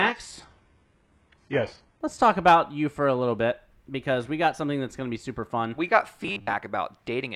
Max, Yes. Let's talk about you for a little bit because we got something that's going to be super fun. We got feedback about dating